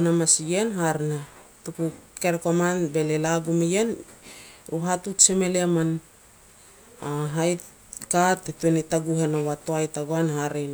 hamas ien hare na, tuku kekerek ua man be lia la gum ien, ru hatuj em elia man hai ka te tuan ni taguh e nou a toai tagoan, hare